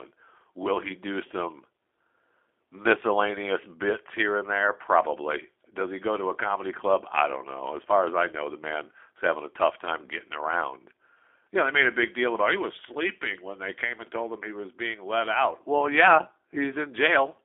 Will he do some miscellaneous bits here and there? Probably. Does he go to a comedy club? I don't know. As far as I know, the man's having a tough time getting around. You know, they made a big deal about he was sleeping when they came and told him he was being let out. Well, yeah, he's in jail.